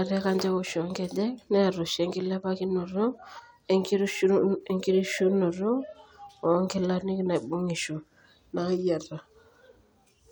ekanjaoisho oonkejek neata oshi enkilepakinoto oenkirishunoto oonkilanik naibung'isho naayieta.